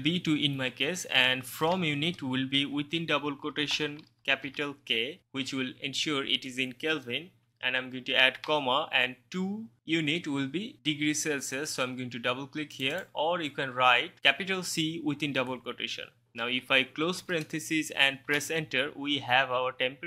B2 in my case and from unit will be within double quotation capital K which will ensure it is in Kelvin and I'm going to add comma and 2 unit will be degree Celsius so I'm going to double click here or you can write capital C within double quotation now if I close parenthesis and press enter, we have our temperature